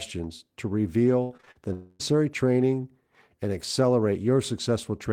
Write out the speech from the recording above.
questions to reveal the necessary training and accelerate your successful